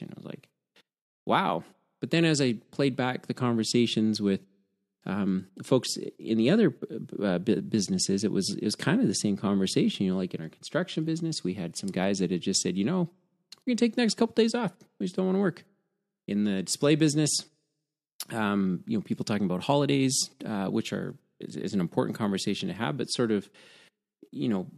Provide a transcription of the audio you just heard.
I was like, wow. But then as I played back the conversations with, um, folks in the other uh, uh businesses, it was it was kind of the same conversation. You know, like in our construction business, we had some guys that had just said, you know, we're going to take the next couple days off. We just don't want to work. In the display business, um, you know, people talking about holidays, uh, which are is, is, an important conversation to have, but sort of, you know,